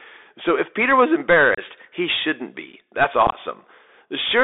So if Peter was embarrassed, he shouldn't be. That's awesome. Surely